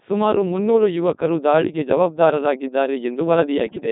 ಸುಮಾರು ಮುನ್ನೂರು ಯುವಕರು ದಾಳಿಗೆ ಜವಾಬ್ದಾರರಾಗಿದ್ದಾರೆ ಎಂದು ವರದಿಯಾಗಿದೆ.